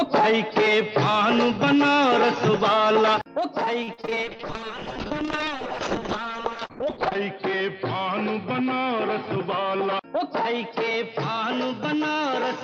उठाई के फान बनारस वाला उठाई के फान बनारस वाला उठाई के फान बनारस वाला उठाई के फान बनारस